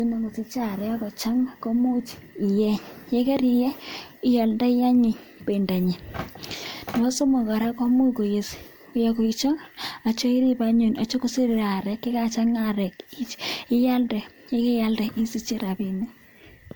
komuch inyoruu rapisheek chechaaang cheimuchuu iyaatee paishoninik kuk alak chechaaang